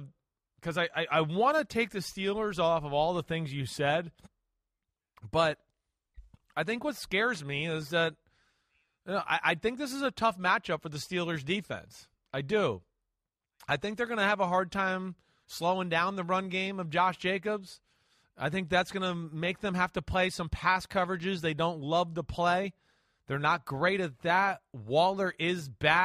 because I, I, I want to take the Steelers off of all the things you said, but I think what scares me is that you know, I, I think this is a tough matchup for the Steelers defense. I do. I think they're going to have a hard time slowing down the run game of Josh Jacobs. I think that's going to make them have to play some pass coverages they don't love to play. They're not great at that. Waller is back.